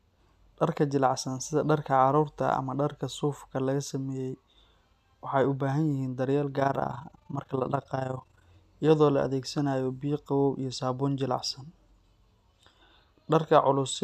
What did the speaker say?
dharka jilicsan sida dharka carruurta ama dharka suufka laga sameeyay waxay u baahan yihiin daryeel gaar ah marka la dhaqayo, iyadoo la adeegsanayo biyo qabow iyo saabuun jilicsan. Dharka culus